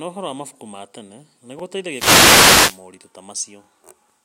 ũhoro wa mabuku ma tene nĩ gũtũteithagia kũhiũrania na moritũ ta macio.